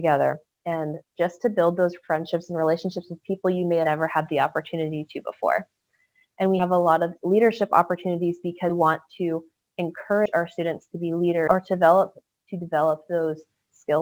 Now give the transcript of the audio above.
together. And just to build those friendships and relationships with people you may have never had the opportunity to before. And we have a lot of leadership opportunities because want to encourage our students to be leaders or develop to develop those skills